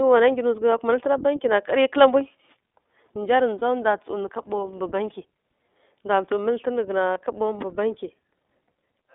wana nggyi nǝ zughǝ gha kumanǝ thlǝna bankyi na karǝ kǝla mbwi. Nǝ nja rǝ ndza ndwa tsǝw nǝ kaɓo mbǝ bankyi. Ndwa tsǝw mǝlǝ thlǝn rǝghǝan kaɓo mbǝ bankyi.